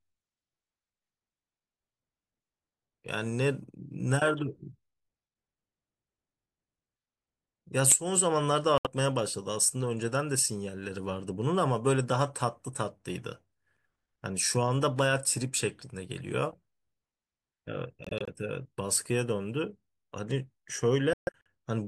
Yani ne nerede ya son zamanlarda artmaya başladı. Aslında önceden de sinyalleri vardı bunun ama böyle daha tatlı tatlıydı. Hani şu anda bayağı trip şeklinde geliyor. Evet, evet, evet. Baskıya döndü. Hani şöyle, hani